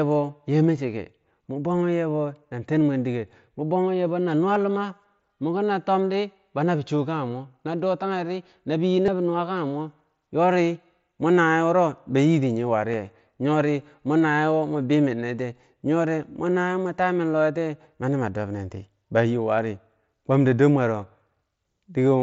yeh min chike mun bwagu yebo na nuwa luma, muki non tom di nabi sokage mur non dotageri nabi nuwa kage mur, yori mur naweye wuro, yori mun nawiye bayike ti yoh wariyeh yorimun nawiye wo mwer bi men ner tiyeh. yori mun nawiyeh wo mwer tar men luwe tiye mani ma dob nenti, bayi wari kwamde dor mwero, dike